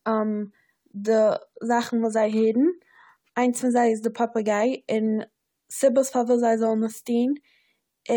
די זאכן וואס זיי הערן, איינס פון זיי איז די פאפא גיי און סיבות פארוואס זיי זאלן עס טוהן